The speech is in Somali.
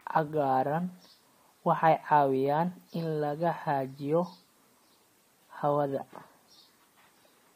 cagaaran waxay caawiyaan in la hagaajiyo hawada.